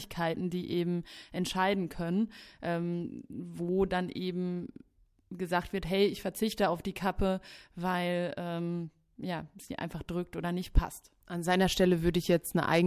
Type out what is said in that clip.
Kleinigkeiten, die eben entscheiden können, ähm, wo dann eben gesagt wird, hey, ich verzichte auf die Kappe, weil ähm, ja, sie einfach drückt oder nicht passt. An seiner Stelle würde ich jetzt eine eigene